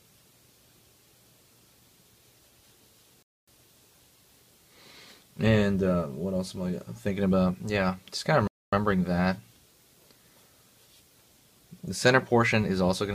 And uh, what else am I thinking about? Yeah, just kind of remembering that. The center portion is also going